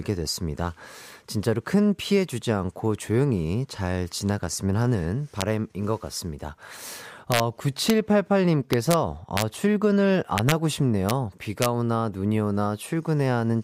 됐습니다. 진짜로 큰 피해 주지 않고 조용히 잘 지나갔으면 하는 바램인 것 같습니다. 어, 9788님께서, 어, 출근을 안 하고 싶네요. 비가 오나 눈이 오나 출근해야 하는